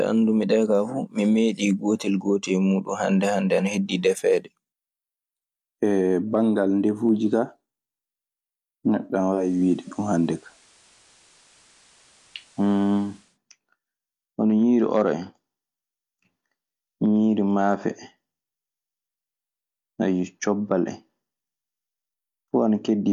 anndumi ɗee kaa fuu. Mi meeɗii gootel gootel e muuɗun. Hannde hannde ana heddii defeede. E banngal ndefuuji kaa, neɗɗo ana waawi wiide ɗun hannde kaa. Hono ñiiri oro en, ñiiri maafe en, cobbal en fuu ana keddii